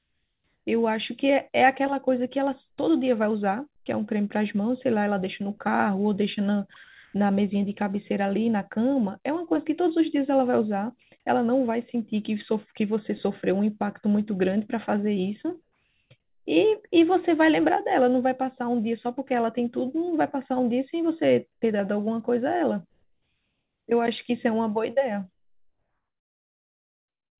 Eu acho que é, é aquela coisa que ela s- todo dia vai usar, que é um creme para as mãos, sei lá, ela deixa no carro ou deixa na, na mesinha de cabeceira ali, na cama. É uma coisa que todos os dias ela vai usar. Ela não vai sentir que, sof que você sofreu um impacto muito grande para fazer isso. E, e você vai lembrar dela, não vai passar um dia só porque ela tem tudo, não vai passar um dia sem você ter dado alguma coisa a ela. Eu acho que isso é uma boa ideia.